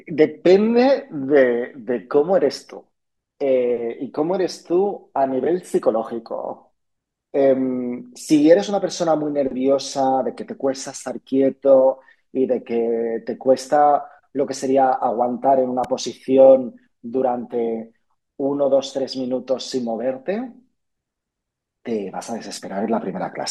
Depende de, de cómo eres tú eh, y cómo eres tú a nivel psicológico. Em, si eres una persona muy nerviosa, de que te cuesta estar quieto y de que te cuesta lo que sería aguantar en una posición durante uno, dos, tres minutos sin moverte, te vas a desesperar en la primera